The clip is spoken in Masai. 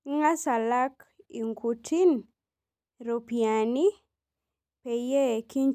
ingas alak inkuti ropiyiani peyie